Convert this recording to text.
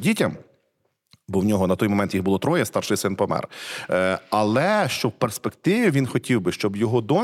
дітям. Бо в нього на той момент їх було троє, старший син помер. Е, але що в перспективі він хотів би, щоб в його домі,